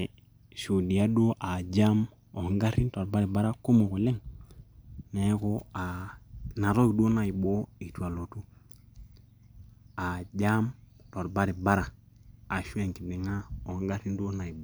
shuudia aa jam oongarin torbaribara kumok oleng neeku aa inatoki duo naiboo eitu alotu aa jam torbaribara ashua enkiding'a oongarin duo naiboo.